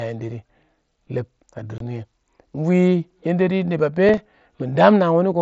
yendedi lib a dɪrr niyɛ iɪng wɪɪn yended wɪɪn ba be daan nani wuin kɪ